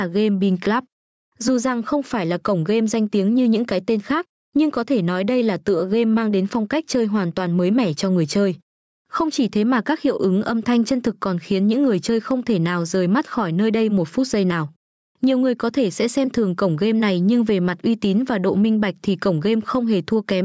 game Bean Club. Dù rằng không phải là cổng game danh tiếng như những cái tên khác, nhưng có thể nói đây là tựa game mang đến phong cách chơi hoàn toàn mới mẻ cho người chơi. Không chỉ thế mà các hiệu ứng âm thanh chân thực còn khiến những người chơi không thể nào rời mắt khỏi nơi đây một phút giây nào. Nhiều người có thể sẽ xem thường cổng game này nhưng về mặt uy tín và độ minh bạch thì cổng game không hề thua kém